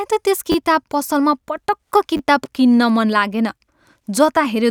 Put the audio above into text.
त त्यस किताब पसलमा पटक्क किताब किन्न मन लागेन। जता हेऱ्यो